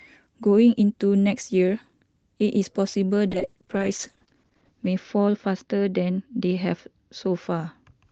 going into next year it is possible that prices may fall faster than they have so far